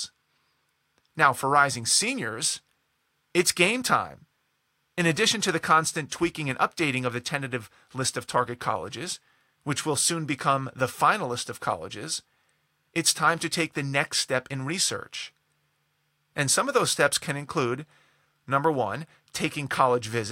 Now, for rising seniors, it's game time. In addition to the constant tweaking and updating of the tentative list of target colleges, which will soon become the final list of colleges, it's time to take the next step in research. And some of those steps can include number one, taking college